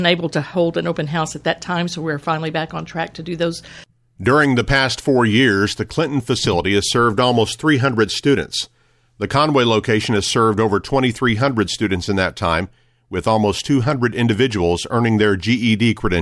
unable to hold an open house at that time. So we we're finally back on track to do those during the past four years, the Clinton facility has served almost 300 students. The Conway location has served over 2,300 students in that time, with almost 200 individuals earning their GED